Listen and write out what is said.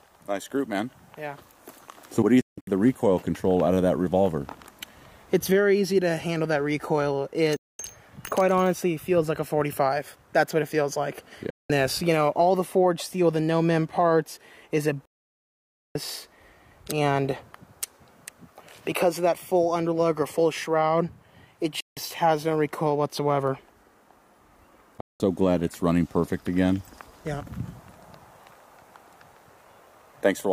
Nice group, man. Yeah. So what do you think of the recoil control out of that revolver? It's very easy to handle that recoil. It quite honestly feels like a 45. That's what it feels like yeah. this. You know, all the forged steel, the no MIM parts is a big this. And because of that full underlug or full shroud, it just has no recoil whatsoever. so glad it's running perfect again. Yeah. Thanks for